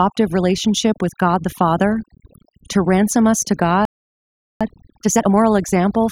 adoptive relationship with God the Father? To ransom us to God? to set a moral example